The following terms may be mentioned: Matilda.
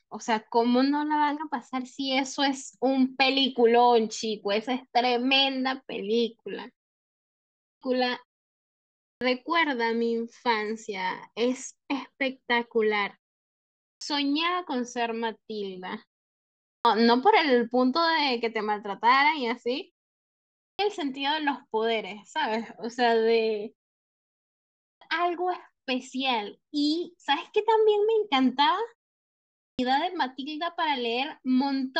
O sea, ¿cómo no la van a pasar si eso es un peliculón, chico? Esa es tremenda película. Esa película recuerda a mi infancia. Es espectacular. soñaba con ser Matilda. no, no por el punto de que te maltrataran y así, el sentido de los poderes, ¿sabes? O sea, de algo especial. Y sabes que también me encantaba habilidad de Matilda para leer montones